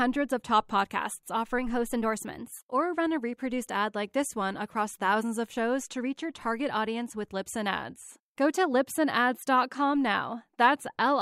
hundreds of top podcasts offering host endorsements, or run a reproduced ad like this one across thousands of shows to reach your target audience with Libsyn Ads. Go to libsynads.com now. That's L